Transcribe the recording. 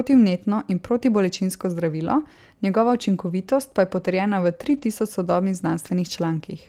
protivnetno in protibolečinsko zdravilo, njegova učinkovitost pa je potrjena v tri tisoč sodobnih znanstvenih člankih.